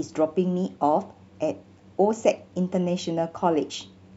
is dropping me off at OSAC International College